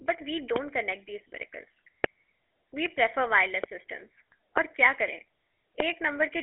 But we don't connect these miracles. We prefer wireless systems. और क्या करें एक नंबर के